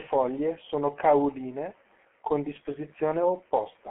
foglie sono cauline con disposizione opposta.